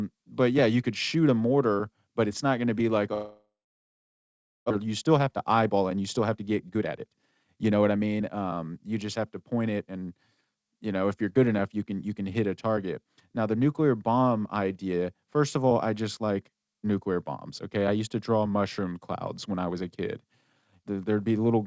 but yeah, you could shoot a mortar, but it's not going to be like here. You still have to eyeball it, and you still have to get good at it. You know what I mean? Um, you just have to point it and you know if you're good enough you can you can hit a target now the nuclear bomb idea first of all i just like nuclear bombs. Okay, I used to draw mushroom clouds when I was a kid. There'd be little